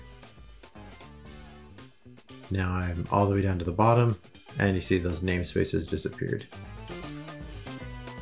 Now I'm all the way down to the bottom and you see those namespaces disappeared.